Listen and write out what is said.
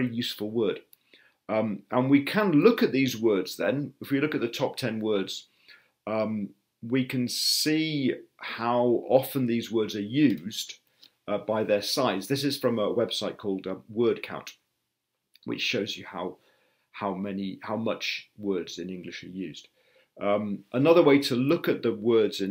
useful word. Um, and we can look at these words then, if we look at the top 10 words, um, we can see how often these words are used uh, by their size. This is from a website called uh, Word Count, which shows you how, how, many, how much words in English are used. Um, another way to look at the words in